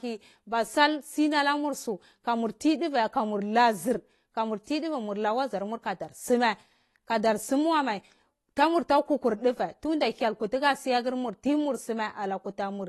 ka sal sintanamur kamur ime, da su kamur ta dua ka mul na wazarmun kada sime, simwamu damurta kukur dva hyel kutuker siyakr sime ala kutarmuri,